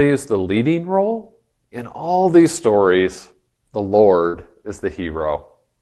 plays the leading role, in all these stories, the Lord is the hero.